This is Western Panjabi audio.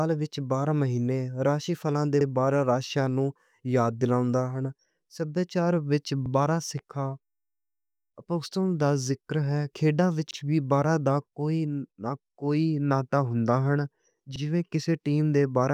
وچ بارہ مہینے، راشی فلّاں دے بارہ راشیاں نوں یاد دِلاوندا ہن۔ سبدھے چار وچ بارہ سکھاں اپکس٘تم دا ذکر اے، کھیل وچ وی بارہ دا کوئی ناتا ہوندا ہن۔ جیوں کسے ٹیم دے بارہ